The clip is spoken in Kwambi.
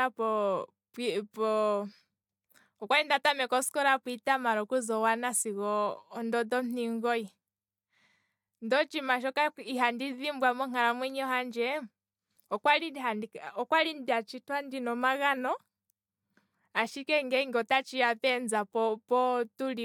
po- po, okwali nda tameke osikola poitamalo okuza oone sigo ondondo ontimugoyi, ndee otshiima shoka ihandi dhimbwa monkalamwenyo handje, okwali handi, okwali nda tshitwa ndina omagano, ashike ngele ota tshiya peenzapo